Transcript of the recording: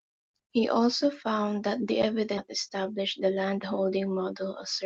He also found that the evidence not establish the landholding model